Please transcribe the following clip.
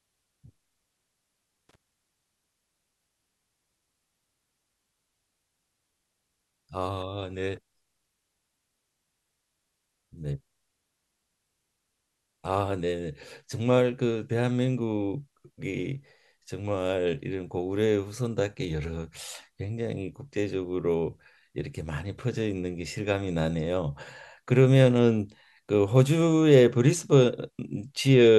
아, 네, 네. 아, 네. 정말 그 대한민국이 정말 이런 고구려의 후손답게 여러 굉장히 국제적으로 이렇게 많이 퍼져 있는 게 실감이 나네요. 그러면은 그 호주의 브리스번